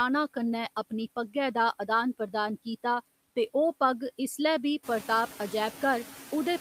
कन्नै अपनी पग्गै दा अदान प्रदान कीता ते ओह्‌‌ पग्ग इसलै बी प्रताप अजैबघर,